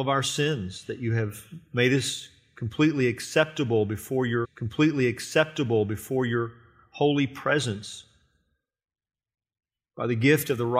of our sins, that you have made us completely acceptable before your holy presence. By the gift of the